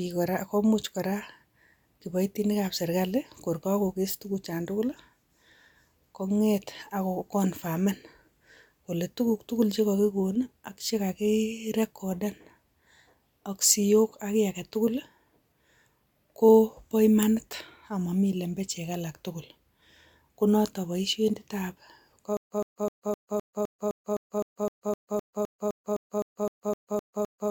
komuch kora kiboitinikab sirkali kokoges tuguchan tugul, kongete akoconfirmen kole tuguk tugul chekogigon ak chegakirecorden ak siok, ak kiii agetugul, ko bo imanit amomi lembechek agetugul. Ko notok boisiet ab